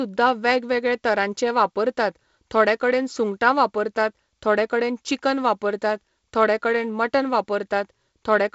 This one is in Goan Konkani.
सुद्दां वेग वेगळे तरांचे वापरतात थोडे कडेन सुंगटां वापरतात, थोडे कडेन चिकन वापरतात, थोडे कडेन मटण वापरतात, थोडे